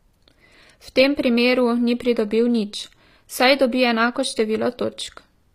V tem primeru ni pridobil nič, saj dobi enako število točk.